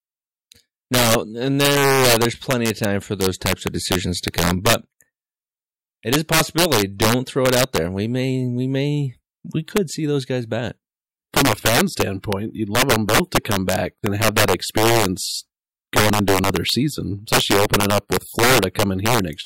No, and there uh, there's plenty of time for those types of decisions to come, but it is a possibility. Don't throw it out there. We may we may we could see those guys back. From a fan standpoint, you'd love them both to come back and have that experience going into another season, especially opening up with Florida coming here next